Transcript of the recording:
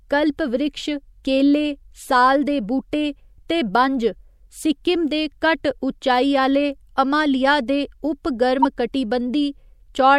कल्पवृक्ष, केले, साल दे बूह्टे ते बंझ सिक्किम दे घट्ट उच्चाई आह्‌ले हमालिया दे उपगर्मकटिबंधी चौड़े